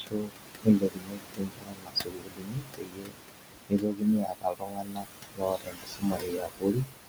nilepunyeki sinche nena sukuulini, peyie mitokini aata iltung'anak loota enkisuma eabori,